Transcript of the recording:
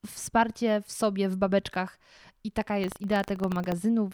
wsparcie w sobie, w babeczkach. I taka jest idea tego magazynu,